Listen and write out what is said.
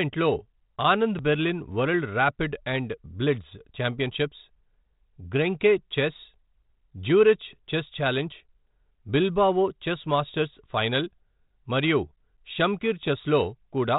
Anand Berlin world rapid and blitz championships, Grenke chess, Zurich chess challenge, Bilbao chess masters final, మరియు Shamkir చెస్ల్లో కూడా